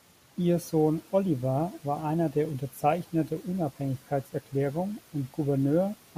Ihr Sohn Oliver war einer der Unterzeichner der Unabhängigkeitserklärung und Gouverneur